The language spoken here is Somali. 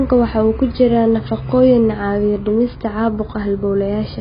waxaa ku jira nafaqooyin caawiya dhimista caabuqa halbowlayaasha.